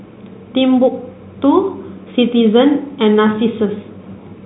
Timbuk two Citizen and Narcissus